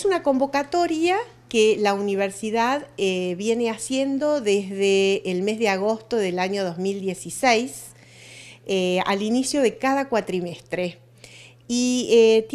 una convocatoria que la universidad viene haciendo desde el mes de agosto del año 2016 al inicio de cada cuatrimestre. Y